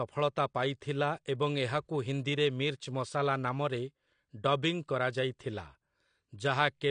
ସଫଳତା ପାଇଥିଲା ଏବଂ ଏହାକୁ ହିନ୍ଦୀରେ 'ମିର୍ଚ ମସାଲା' ନାମରେ ଡବିଂ କରାଯାଇଥିଲା, ଯାହା